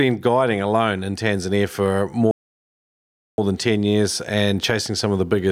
been guiding alone in Tanzania for more than 10 years and chasing some of the biggest